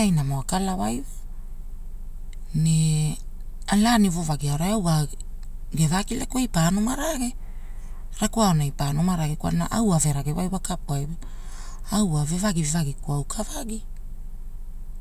woveainamo akalawai wa ne lani wovagi aonai wa au gevakilaku wai oi paoma rage. Rako aonai paonoma rage kwalana au ave rakawai wa kapu ai wa,. au wa vevagi vevagiku aukavagi.